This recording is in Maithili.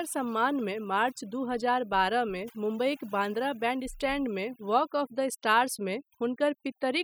सम्मानमे मार्च दू हजार बारह मे मुम्बईक बान्द्रा बैंडस्टैंडमे वॉक ऑफ द स्टार्समे हुनकर पित्तरिक